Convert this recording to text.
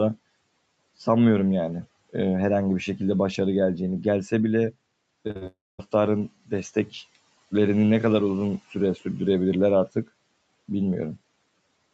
sanmıyorum yani e, herhangi bir şekilde başarı geleceğini. Gelse bile e, taraftarın desteklerini ne kadar uzun süre sürdürebilirler artık bilmiyorum.